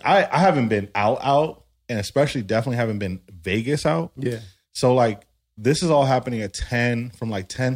I, I haven't been out out, and especially definitely haven't been Vegas out. Yeah. So like this is all happening at 10 from like 10